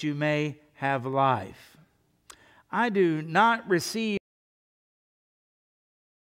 you may have life. I do not receive